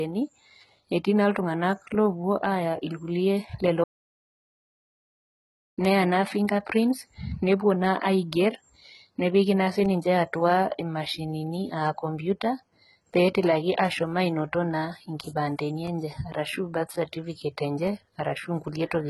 etii naa iltung'ana loopuo aaya ilkulie aa lelo neya naa fingerprint nepuo naa aiger, nepiki naa sininye atua imashinini aa kompyuta pee etilakini ashom ainoto naa inkipandeni enye arashu birth certificate enye arashu kulie